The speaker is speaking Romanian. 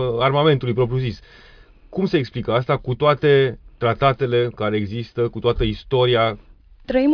armamentului propriu-zis. Cum se explică asta cu toate tratatele care există, cu toată istoria Trăim